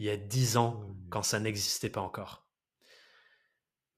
y a dix ans mmh. quand ça n'existait pas encore.